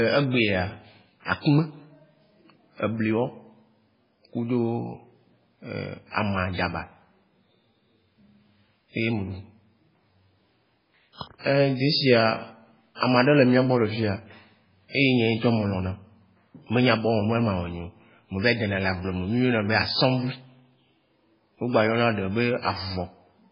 egbea akũmɛ, ebli wɔ kudo ama dzaba eye me ɖu. Ɛ desia, ama ɖe le miagbɔ le fiyea eye nyĩ ŋtɔ me lɔ̃na. Me nye abɔme be ama enyeo. Me va yi ɖĩnɛ le agble me o yɔnɛ be asɔ̃bui. O gba yɔna ɖe be aʋuvɔ.